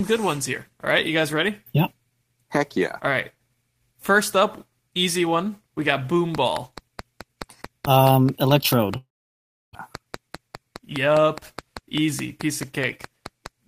good ones here. All right, you guys ready? Yeah, Heck yeah. All right. First up, easy one. We got Boom Ball um, Electrode. Yup. Easy. Piece of cake.